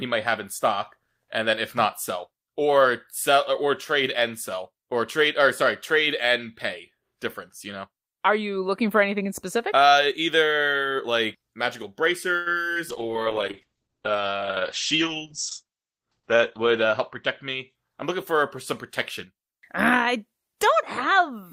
might have in stock and then if not, sell or sell or trade and sell or trade or sorry trade and pay difference. You know. Are you looking for anything in specific? Uh, either like magical bracers or like uh shields that would uh, help protect me. I'm looking for some protection. I don't have